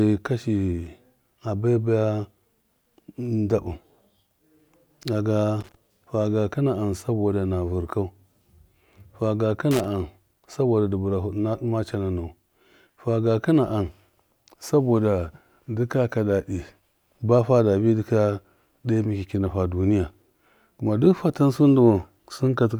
jɔyu kasha a bai baya ndabu kaga faga kɨna. Am sabɔda na vurkau saga kɨna am sabɔda ndi burahu ufa ndima cana nɔnɔ faga kɨna am sabɔda njika yaka dadɨ bɔfa dabɨ ndikaya dɔ makya kina fa duniya kuma du fatan sudi sɨn